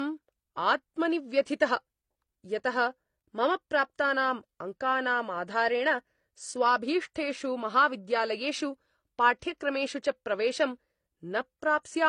आत्मनि व्यथितः यतः मम प्राप्तानाम् अङ्कानां आधारेण स्वाभीष्टेषु महाविद्यालयेषु पाठ्यक्रमेषु च प्रवेशं न प्राप्स्यामि।